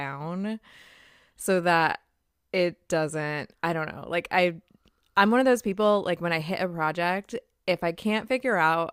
down so that it doesn't, I don't know. Like I I'm one of those people like when I hit a project, if I can't figure out